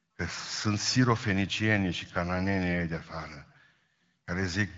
Că sunt sirofenicieni și ei de afară, care zic,